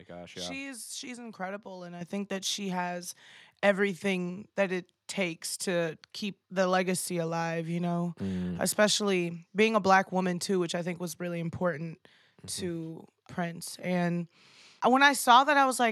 gosh, yeah. she's she's incredible, and I think that she has everything that it takes to keep the legacy alive. You know, mm. especially being a black woman too, which I think was really important mm-hmm. to Prince and when I saw that, I was like,